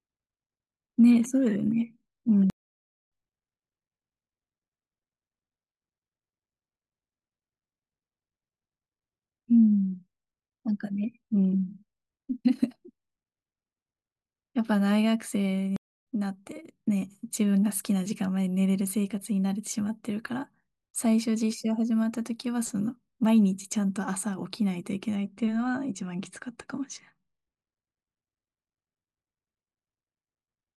ね、そうだよね。ううん。なんかね、うん。やっぱ大学生なってね、自分が好きな時間まで寝れる生活に慣れてしまってるから、最初実習始まった時は、その、毎日ちゃんと朝起きないといけないっていうのは一番きつかったかもしれない。